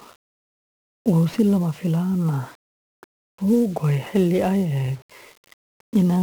uu si lama filaan ah u go'ay xilli ay ahayd in aan